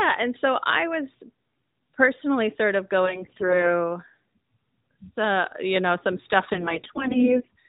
Yeah. And so I was personally sort of going through so you know some stuff in my 20s